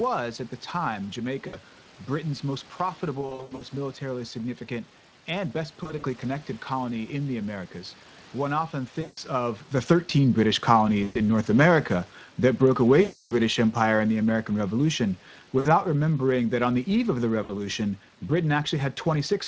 was, at the time, Jamaica, Britain's most profitable, most militarily significant and best politically connected colony in the Americas, one often thinks of the 13 British colonies in North America that broke away British Empire in the American Revolution without remembering that on the eve of the Revolution, Britain actually had 26